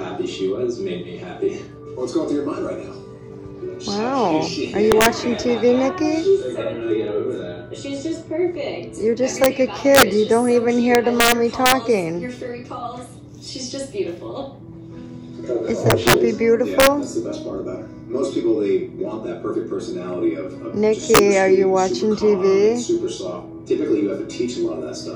happy she was made me happy. What's going through your mind right now? Wow. Are you watching TV, Nikki? She's just perfect. You're just Everything like a kid. You don't so even cute. hear the mommy calls, talking. Your furry calls. She's just beautiful. Is that puppy beautiful? Yeah, that's the best part about her. Most people, they want that person personality of, of Nikki, are you watching TV? Super soft. Typically, you have to teach a lot of that stuff,